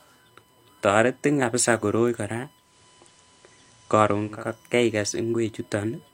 toretin kabisaa koroi kora koron kaikes ing'wechuton